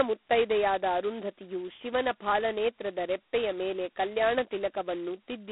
ಮುತ್ತೈದೆಯಾದ ಅರುಂಧತಿಯು ಶಿವನ ಫಾಲನೇತ್ರದ ರೆಪ್ಪೆಯ ಮೇಲೆ ಕಲ್ಯಾಣ ತಿಲಕವನ್ನು